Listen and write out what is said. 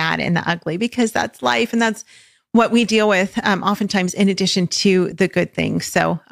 bad and the ugly because that's life, and that's what we deal with um, oftentimes. In addition to the good things, so